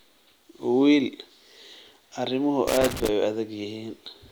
Wiil, arrimuhu aad bay u adag yihiin